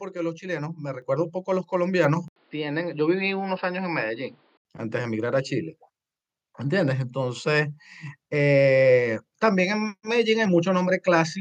porque los chilenos, me recuerdo un poco a los colombianos, tienen, yo viví unos años en Medellín antes de emigrar a Chile, ¿entiendes? Entonces, eh, también en Medellín hay mucho nombre clásico,